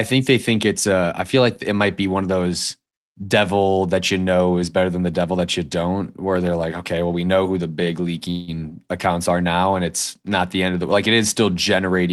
think they think it's, uh, I feel like it might be one of those devil that you know is better than the devil that you don't, where they're like, okay, well, we know who the big leaking accounts are now, and it's not the end of the, like, it is still generating